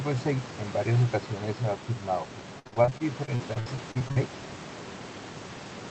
Morrissey en varias ocasiones ha afirmado que "What Difference Does It Make?